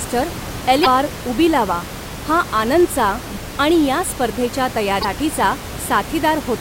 Elizbar Ubilava हा आनंदचा आणि या स्पर्धेच्या तयारीसाठीचा साथीदार